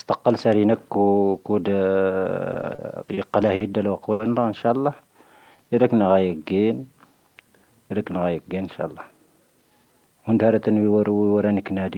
ⴰⵙⴰⵇⵇⴰ ⴰⵍ ⵙⴰⵔⵉⵏⴰⴽ oⵓ ⴽoⴷⴰ ⵉⵇⵇⵍⴰ ⵢⵉⴷⴰ ⵍoⴱⵇⵡⴻⵏⴷⴰ ⵉⵏⵙⵀⴰⴰⵍⵍⴰⵀ. ⵉⵔⴻⴽⵏⴰ ⴳⴰⵢⴰ ⴳⵓⵀⵉⵏ. ⵉⵔⴻⴽⵏⴰ ⴳⴰⵢⴰ ⴳⵓⵀⵉⵏ ⵉⵏⵙⵀⴰⴰⵍⵍⴰⵀ. Oⵏⴷⴰ ⴳⵀⴰⵔⵜⴻⵔⵓⵏ vⵉⵡⴰⵔⵓ ⵡⴰⵏⵏⴻcⴽ ⵏⴰⵎⴰⴷⴰ.